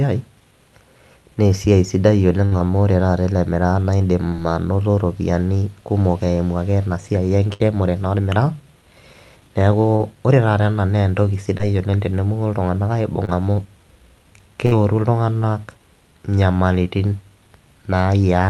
nesiai sidai oleng amu ore taata ele miraa na idim anoto ropiyaiani kumok eimu ake enasiai enkiremore ormiraa, neeku ore taata ena nentoki sidai oleng tenemoku iltung'anak aibung' amu keoru iltung'anak inyamalitin nayiaa